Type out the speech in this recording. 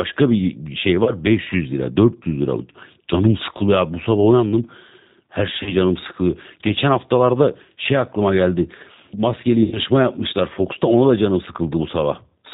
başka bir şey var 500 lira 400 lira canım sıkılıyor abi bu sabah uyandım her şey canım sıkılıyor. Geçen haftalarda şey aklıma geldi maskeli yarışma yapmışlar Fox'ta ona da canım sıkıldı bu sabah.